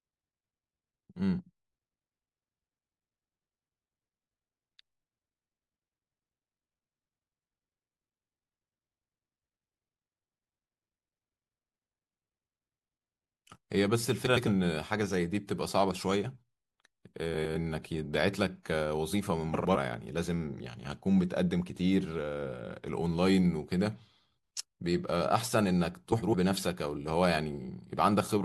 امم هي بس الفكره ان حاجه زي دي بتبقى صعبه شويه آه، انك يتبعت لك آه، وظيفه من بره يعني لازم يعني هتكون بتقدم كتير آه، الاونلاين وكده بيبقى احسن انك تروح بنفسك او اللي هو يعني يبقى عندك خبره